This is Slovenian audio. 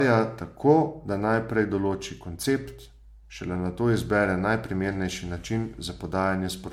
tako, da najprej določi koncept, šele nato izbere najprimernejši način za podajanje